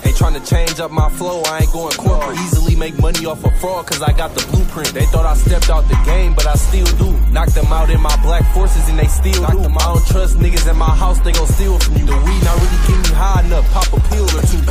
Ain't trying to change up my flow, I ain't going corporate. Easily make money off a of fraud, cause I got the blueprint. They thought I stepped out the game, but I still do. Knocked them out in my black forces and they still Knocked do. Them. I don't trust niggas in my house, they gon' steal from you. The weed not really get me high enough, pop a pill or two.